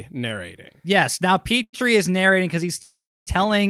narrating. Yes, now Petrie is narrating because he's telling